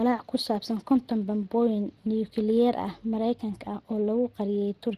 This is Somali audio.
Walaaca ku saabsan konton bambaanooyin nukliyeer ah oo Mareykanka ah oo lagu qariyay